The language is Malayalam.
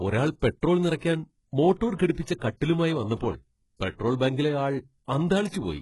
ഒരാൾ പെട്രോൾ നിറയ്ക്കാൻ മോട്ടോർ ഘടിപ്പിച്ച കട്ടിലുമായി വന്നപ്പോൾ പെട്രോൾ ബങ്കിലെ ആൾ അന്ധാളിച്ചുപോയി